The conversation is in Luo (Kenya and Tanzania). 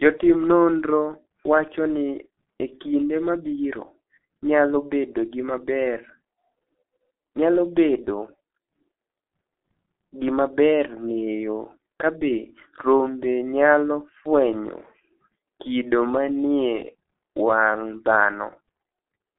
Jotim noniro wacho nii e kinide mabiro, niyalo bedo gimaber nig'eyo kabe rombe niyalo fweniyo kido maniie wanig' dhano.